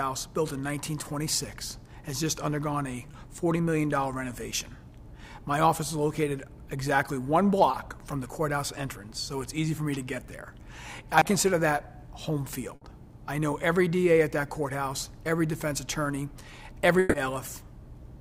built in 1926, has just undergone a $40 million renovation. My office is located exactly one block from the courthouse entrance, so it's easy for me to get there. I consider that home field. I know every DA at that courthouse, every defense attorney, every bailiff,